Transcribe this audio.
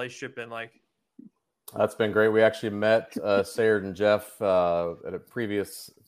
relationship been like? That's been great. We actually met uh, Sayard and Jeff uh, at a previous